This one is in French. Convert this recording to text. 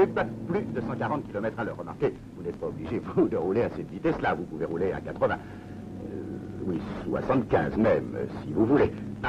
plus de 140 km à l'heure. Remarquez, vous n'êtes pas obligé, vous, de rouler à cette vitesse-là. Vous pouvez rouler à 80 oui, 75 même, si vous voulez.